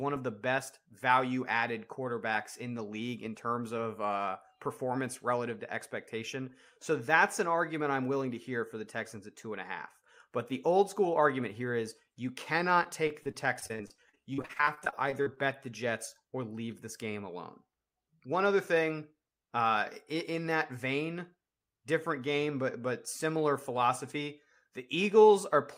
one of the best value added quarterbacks in the league in terms of uh, performance relative to expectation. So that's an argument I'm willing to hear for the Texans at two and a half. But the old school argument here is you cannot take the Texans. You have to either bet the Jets or leave this game alone. One other thing uh, in that vein, different game, but but similar philosophy. The Eagles are